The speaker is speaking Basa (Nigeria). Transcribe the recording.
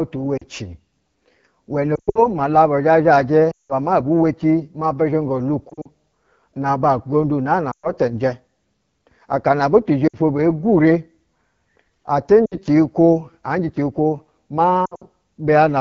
butu weci unɛnɛpo malabu zhɛ zhajɛ ma ebu weci ma bizhing uluku na bacigonƌu naa na butu ujɛ akana butu zhe ofwo bee gure abɛ ciyikwa anjɛ ciyikwo ma mbiyana